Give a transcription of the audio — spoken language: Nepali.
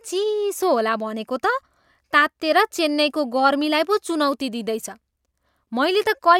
चिसो होला भनेको त तातेर चेन्नईको गर्मीलाई पो चुनौती दिँदैछ, मैले त